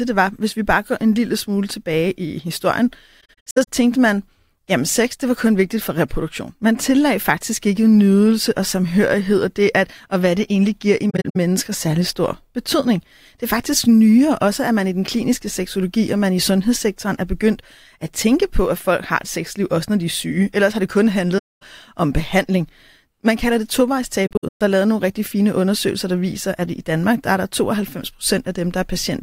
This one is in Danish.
det var, hvis vi bare går en lille smule tilbage i historien, så tænkte man, Jamen sex, det var kun vigtigt for reproduktion. Man tillagde faktisk ikke nydelse og samhørighed og det, at, og hvad det egentlig giver imellem mennesker, særlig stor betydning. Det er faktisk nyere også, at man i den kliniske seksologi og man i sundhedssektoren er begyndt at tænke på, at folk har et sexliv, også når de er syge. Ellers har det kun handlet om behandling man kalder det tovejstabuet. Der er lavet nogle rigtig fine undersøgelser, der viser, at i Danmark der er der 92 procent af dem, der er patienter,